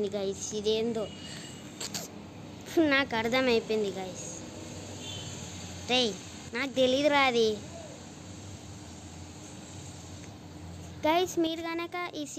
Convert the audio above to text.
guys ఇదేందో నాకు అర్థమైపోయింది గాయస్ రే నాకు తెలియదురా అది గైస్ మీరు కనుక ఈ